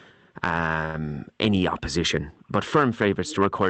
um, any opposition, but firm favourites to record